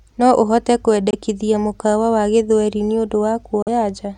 no ũhote kuendekithĩa mũkawa wa gĩthweri ni undu wa kũoya nja